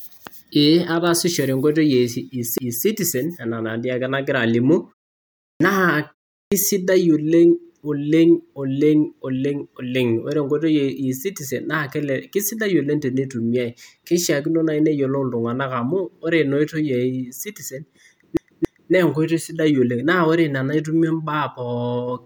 Eee ataasishore enkoitoi e eCitizen enaa enadii ake nagira alimu naa kisidai oleng oleng oleng oleng oleng. Ore enkoitoi e eCitizen naa kisidai oleng tenitumiae. Kishiakino naai neyiolou iltung'anak amu ore ena oitoi e eCitizen naa enkoitoi sidai oleng. Naa ore ina naa itumie imbaak pookin